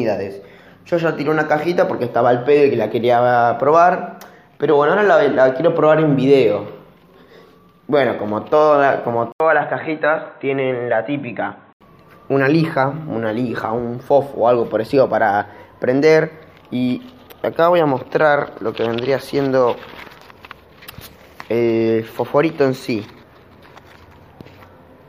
unidades. Yo ya tiré una cajita porque estaba al pedo y que la quería probar. Pero bueno, ahora la, la quiero probar en video. Bueno, como, como todas las cajitas, tienen la típica. Una lija, una lija, un fofo o algo parecido para prender. Y acá voy a mostrar lo que vendría siendo el fosforito en sí.